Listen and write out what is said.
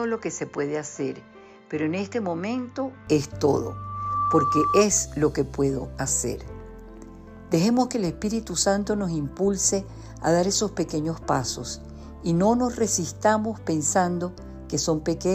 lo que se puede hacer, pero en este momento es todo, porque es lo que puedo hacer. Dejemos que el Espíritu Santo nos impulse a dar esos pequeños pasos y no nos resistamos pensando que son